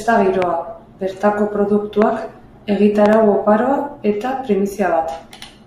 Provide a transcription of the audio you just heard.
giroa, bertako produktuak, egitarau oparoa eta primizia bat.